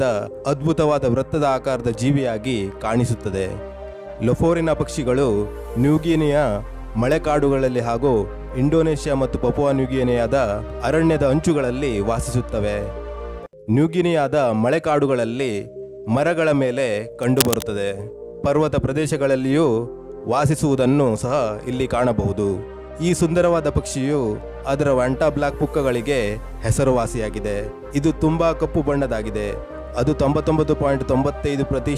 ಅದ್ಭುತವಾದ ವೃತ್ತದ ಆಕಾರದ ಜೀವಿಯಾಗಿ ಕಾಣಿಸುತ್ತದೆ ಲೊಫೋರಿನ ಪಕ್ಷಿಗಳು ನ್ಯೂಗಿನಿಯ ಮಳೆಕಾಡುಗಳಲ್ಲಿ ಹಾಗೂ ಇಂಡೋನೇಷ್ಯಾ ಮತ್ತು ಪಪುವಾ ನ್ಯೂಗಿನಿಯಾದ ಅರಣ್ಯದ ಅಂಚುಗಳಲ್ಲಿ ವಾಸಿಸುತ್ತವೆ ನ್ಯೂಗಿನಿಯಾದ ಮಳೆಕಾಡುಗಳಲ್ಲಿ ಮರಗಳ ಮೇಲೆ ಕಂಡುಬರುತ್ತದೆ ಪರ್ವತ ಪ್ರದೇಶಗಳಲ್ಲಿಯೂ ವಾಸಿಸುವುದನ್ನು ಸಹ ಇಲ್ಲಿ ಕಾಣಬಹುದು ಈ ಸುಂದರವಾದ ಪಕ್ಷಿಯು ಅದರ ವಂಟಾ ಬ್ಲಾಕ್ ಪುಕ್ಕಗಳಿಗೆ ಹೆಸರುವಾಸಿಯಾಗಿದೆ ಇದು ತುಂಬಾ ಕಪ್ಪು ಬಣ್ಣದಾಗಿದೆ ಅದು ತೊಂಬತ್ತೊಂಬತ್ತು ಪಾಯಿಂಟ್ ತೊಂಬತ್ತೈದು